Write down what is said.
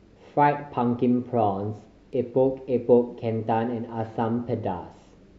Fried Pumpkin Prawns Epok Epok Kentang and Asam Pedas